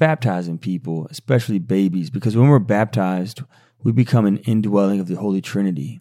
baptizing people, especially babies, because when we're baptized, we become an indwelling of the Holy Trinity.